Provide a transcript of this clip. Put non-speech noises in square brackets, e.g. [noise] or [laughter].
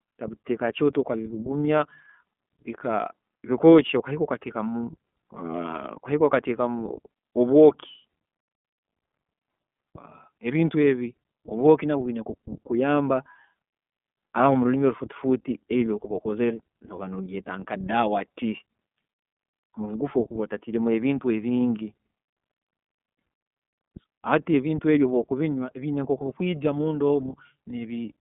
﻿Okabiteeka hakyooto okabibugumya [hesitation] bikookya okahika okateekamu, okahika okabiteekamu obwooki, ebintu ebi obwooki obu nabwo bwiine nkoku bukuyamba, mulurimi olufuuti fuuti ebi ebyokuba okozire nooba nobyeeta nka dawa tea, mubugufu obu okuba otatiiremu ebintu ebingi, hati ebintu ebi obu okubinywa biine nkoku bikwiija munda omu [hesitation]